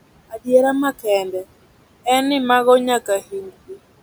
Adiera makende en ni mogo nyaka hing pii.